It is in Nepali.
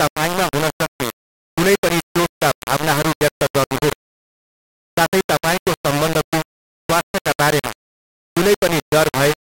तपाईँमा हुन सक्ने कुनै पनि चोटका भावनाहरू व्यक्त गर्नुहोस्, साथै तपाईँको सम्बन्धको स्वास्थ्यका बारेमा कुनै पनि डर भए